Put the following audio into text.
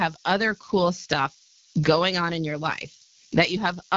have other cool stuff going on in your life, that you have